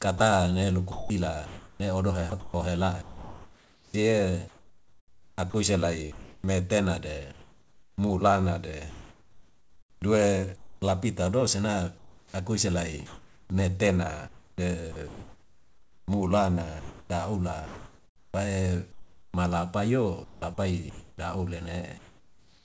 kata ne elu kutila ne odo hehola'an ole. Sie akuise lai metena de mulana de due lapita do sena akuise lai metena de mulana da ula pae ma lapayo, lapai da ulene